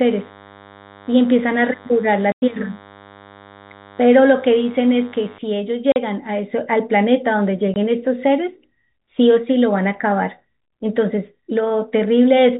seres y empiezan a repoblar la Tierra. Pero lo que dicen es que si ellos llegan a ese, al planeta donde lleguen estos seres, sí o sí lo van a acabar. Entonces, lo terrible es